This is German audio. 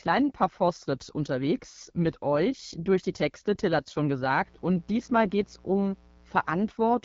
kleinen Parforsritt unterwegs mit euch durch die Texte. Till hat es schon gesagt. Und diesmal geht es um Verantwortung